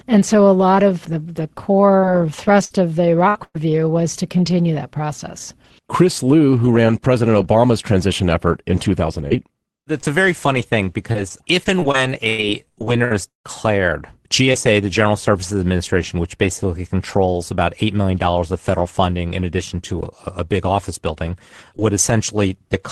And so a lot of the, the core thrust of the Iraq Review was to continue that process. Chris Lu, who ran President Obama's transition effort in 2008. That's a very funny thing because if and when a winner is declared, GSA, the General Services Administration, which basically controls about $8 million of federal funding in addition to a, a, big office building, would essentially